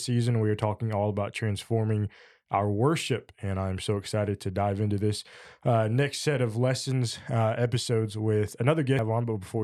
season, we are talking all about transforming our worship. And I'm so excited to dive into this uh, next set of lessons uh, episodes with another guest have on. But before we